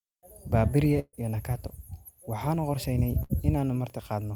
Babirye iyo Nakato; Waxaanu qorshaynay inaanu martiqaadno